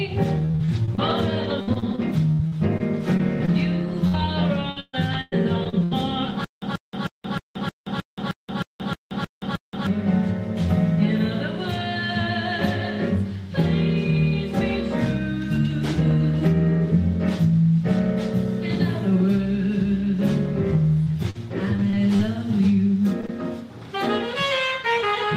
And